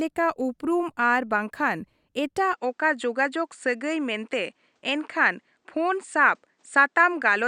ᱩᱯᱨᱩᱢ ᱟᱨ ᱵᱟᱝᱠᱷᱟᱱ ᱮᱴᱟᱜ ᱚᱠᱟ ᱡᱳᱜᱟᱡᱳᱜᱽ ᱥᱟᱹᱜᱟᱹᱭ ᱢᱮᱱᱛᱮ, ᱮᱱᱠᱷᱟᱱ ᱯᱷᱳᱱ ᱥᱟᱵᱽ ᱥᱟᱛᱟᱢ ᱜᱟᱞᱚᱪ